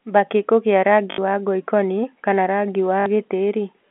Mbakĩ kũgĩa rangi wa ngoikoni kana rangi wa gĩtĩĩri